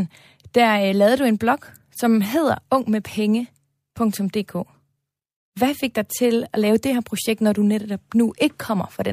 der øh, lavede du en blog, som hedder ungmedpenge.dk. Hvad fik dig til at lave det her projekt, når du netop nu ikke kommer fra den